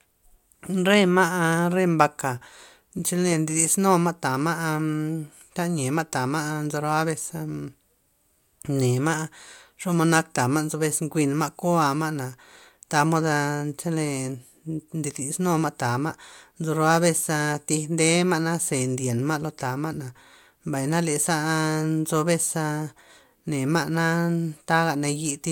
Re ma', re mbaka, chele ndo dis numa' tama', ta nyiema' tama' nzo roa beza nema' xomod nak tama' nzo bes nkuin ma' koama' na, tamod chele nnn- ndis numa' tama' nzo roa beza' tij ndema'na ze ndyenma' lo tama' mbay na leza nzo beza nema' na taga nayi thi